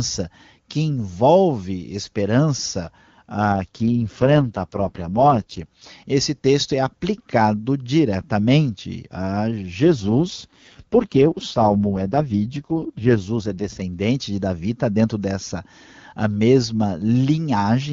que envolve esperança ah, que enfrenta a própria morte, esse texto é aplicado diretamente a Jesus, porque o salmo é davídico, Jesus é descendente de Davi, está dentro dessa a mesma linhagem,